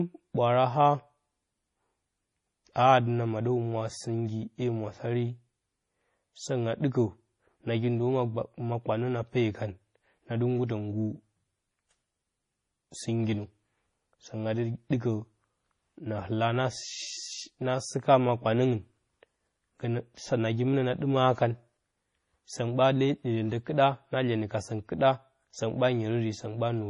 ɓwaara a aa dɨ na maɗə humwa yə sɨngi, hɨn səngɨn a ɗɨkə nagi ma gba ma kpanə na peyə kan, na dɨ ngutən ngur sɨngi nə. na dɨ ɗɨkə na ɨla na na sɨka makpanəngɨn, na nagi mɨnə na ɗɨmə hakan, səngɨn ɓa ɗe lyentə kɨɗa ta lyeni ka səngɨn kɨɗa, səngɨn ɓa nyerədi, səngɨn ɓa